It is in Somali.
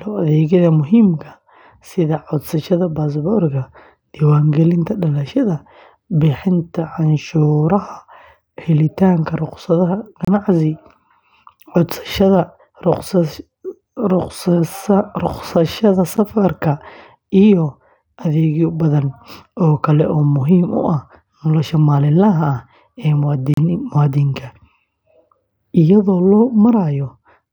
adeegyada muhiimka ah sida codsashada baasaboorka, diiwaangelinta dhalashada, bixinta canshuuraha, helitaanka rukhsadaha ganacsiga, codsashada ruqsadaha safarka iyo adeegyo badan oo kale oo muhiim u ah nolosha maalinlaha ah ee muwaadinka, iyadoo loo marayo